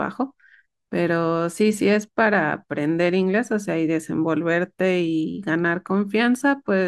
debajo. Pero sí, si es para aprender inglés, o sea, y desenvolverte y ganar confianza, pues